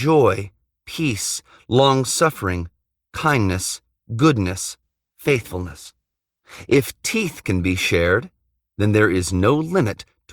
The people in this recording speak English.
joy, peace, long suffering, kindness, goodness, faithfulness. If teeth can be shared, then there is no limit to